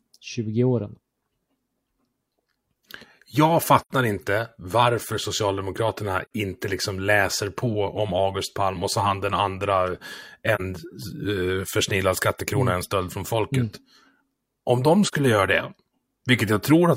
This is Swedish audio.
åren. Jag fattar inte varför Socialdemokraterna inte liksom läser på om August Palm och så han den andra en uh, försnillad skattekrona, mm. en stöld från folket. Mm. Om de skulle göra det, vilket jag tror att